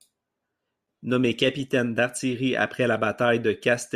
Nommé capitaine d'artillerie après la Bataille de